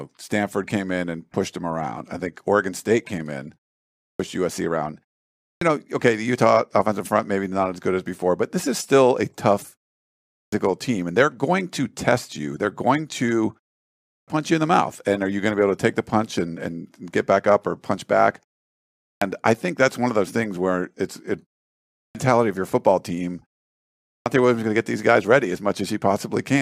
Stanford came in and pushed them around. I think Oregon State came in pushed USC around know, okay, the Utah offensive front maybe not as good as before, but this is still a tough physical team, and they're going to test you. They're going to punch you in the mouth, and are you going to be able to take the punch and and get back up or punch back? And I think that's one of those things where it's it, the mentality of your football team Donte Williams going to get these guys ready as much as he possibly can